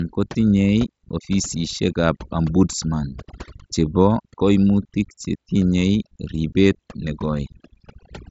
kotinyei offisisiek ab ombudsman chebo koimutik chetinyei ribet negoi